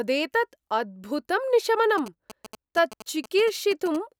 तदेतद् अद्भुतं निशमनम्। तत् चिकीर्षितुम्